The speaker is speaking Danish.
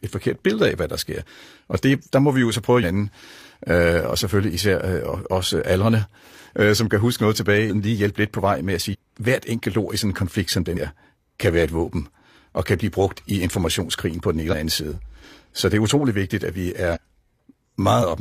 et forkert billede af, hvad der sker. Og det, der må vi jo så prøve hinanden, øh, og selvfølgelig især øh, også aldrene, øh, som kan huske noget tilbage tiden, lige hjælpe lidt på vej med at sige, hvert enkelt ord i sådan en konflikt som denne her, kan være et våben, og kan blive brugt i informationskrigen på den ene eller anden side. Så det er utrolig vigtigt, at vi er meget,